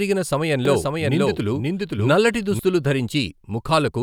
జరిగిన సమయంలో నిందితులు నల్లటి దుస్తులు ధరించి ముఖాలకు